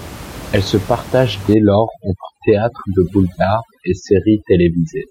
Elle se partage dès lors entre théâtre de boulevard et séries télévisées.